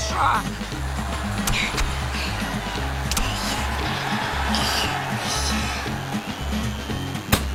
Ну